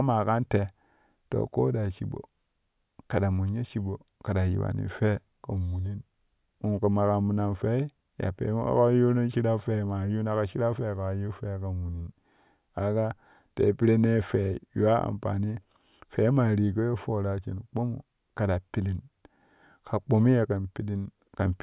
ma kan te to koo daa shiɓo kɛ ta munyo shiɓo kɛ ta yiwani fwe kɛn munin kɛ ma minan fwei ya pemo wa yuurin shirau fwe maa yuunaƙo shirau fwe kaa yiu fwei kɛn minin kaga tee pireennee fwe yuwa ampani firei ma rigo ye foraa shin kpumu kɛ ta pilin ka kpumu ye kɛn pilin kɛn